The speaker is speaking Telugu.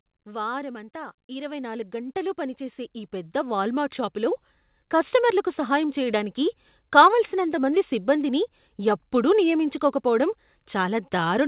వారమంతా, ఇరవైనాలుగ్గంటలూ పని చేసే ఈ పెద్ద వాల్మార్ట్ షాపులో కస్టమర్లకు సహాయం చేయడానికి కావలసినంతమంది సిబ్బందిని ఎప్పుడూ నియమించుకోకపోవటం చాలా దారుణం